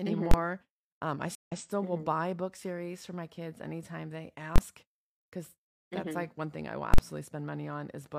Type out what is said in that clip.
mm-hmm. anymore. Mm-hmm. Um, I still will mm-hmm. buy book series for my kids anytime they ask, because that's mm-hmm. like one thing I will absolutely spend money on is